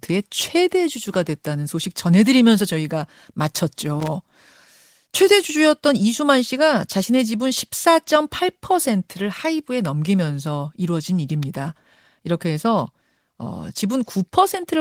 최대 주주가 됐다는 소식 전해드리면서 저희가 마쳤죠. 최대 주주였던 이주만 씨가 자신의 지분 14.8%를 하이브에 넘기면서 이루어진 일입니다. 이렇게 해서 어, 지분 9%를